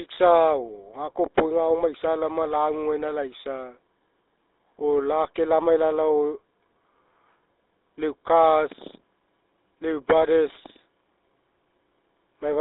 piksa gakoa iopoga ao maisa laoma aga lagu gaina laisa o lake lamai lalao lau eu kas lau eu brothers maifa